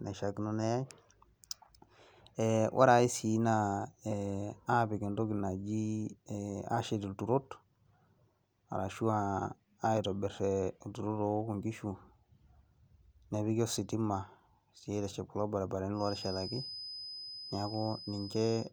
neyai ore ae si naa eh apik etoki naji eh ashet ilturot arashu aa aitobir aa ilturot oook inkishu nepiki ositima aiteshep kulo baribarani oteshetaki neaku ninche